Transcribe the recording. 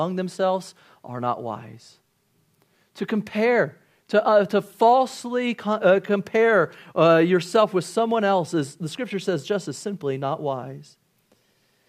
among themselves are not wise. To compare, to, uh, to falsely uh, compare uh, yourself with someone else is, the scripture says, just as simply not wise.